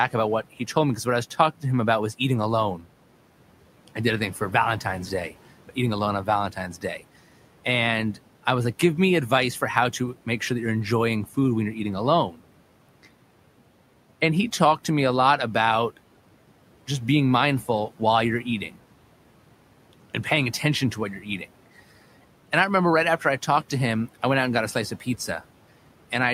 back about what he told me because what I was talking to him about was eating alone. I did a thing for Valentine's Day, but eating alone on Valentine's Day, and I was like, "Give me advice for how to make sure that you're enjoying food when you're eating alone." And he talked to me a lot about just being mindful while you're eating and paying attention to what you're eating. And I remember right after I talked to him, I went out and got a slice of pizza. And I,